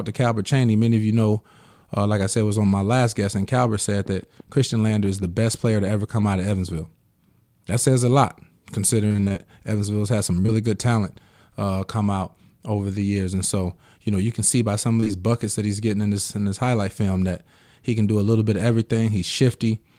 to Calbert Cheney. Many of you know uh, like I said, was on my last guest, and Calbert said that Khristian Lander is the best player to ever come out of Evansville. That says a lot, considering that Evansville's had some really good talent uh, come out over the years, and so you know you can see by some of these buckets that he's getting in this in this highlight film that he can do a little bit of everything. He's shifty,